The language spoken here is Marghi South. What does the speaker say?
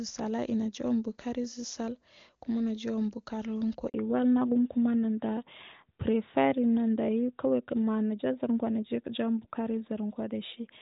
ssali najibur kari zir sal kuma najibu buukari kwai well unagum ma prearing naɗa yu kawai manaja yukw ai maja zir kua kijabur kari zirkwa ɗaci